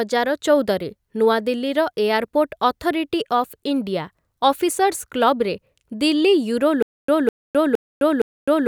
ଦୁଇହଜାର ଚଉଦରେ ନୂଆଦିଲ୍ଲୀର airport authority of India, officers କ୍ଲବରେ ଦିଲ୍ଲୀ ୟୁରୋଲୋଜିକାଲ